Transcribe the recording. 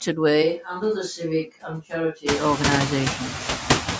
Way and other civic and charity organizations.